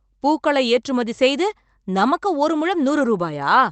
பூக்களை ஏற்றுமதி செய்து, நமக்கு ஒரு முழம் நூறு ரூபாயா?